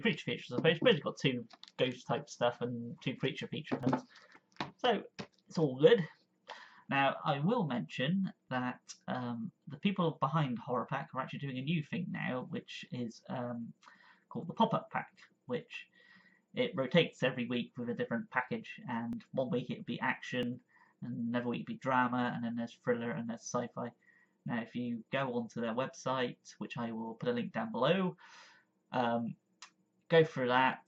creature features, I suppose. But got two ghost type stuff and two creature feature things. So it's all good. Now, I will mention that um, the people behind Horror Pack are actually doing a new thing now, which is um, called the Pop Up Pack, which it rotates every week with a different package. And one week it'll be action, and another week it'll be drama, and then there's thriller, and there's sci fi. Now, if you go onto their website, which I will put a link down below, um, go through that.